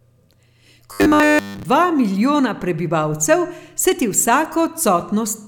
Ko imaš dva milijona prebivalcev, se ti vsaka odsotnost